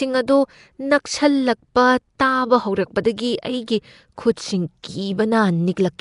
ꯑꯗꯨ ꯅꯛꯁꯜꯂꯛꯄ ꯇꯥꯕ ꯍꯧꯔꯛꯄꯗꯒꯤ ꯑꯩꯒꯤ ꯈꯨꯠꯁꯤꯡ ꯀꯤꯕꯅ ꯅꯤꯛꯂꯛꯈꯤ